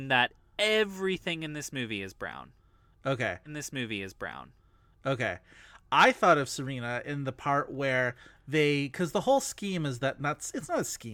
that everything in this movie is brown. Okay. I thought of Serena in the part where they because the whole scheme is that not it's not a scheme